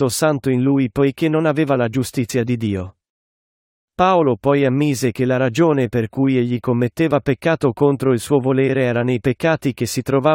Santo in lui poiché non aveva la giustizia di Dio. Paolo poi ammise che la ragione per cui egli commetteva peccato contro il suo volere era nei peccati che si trovavano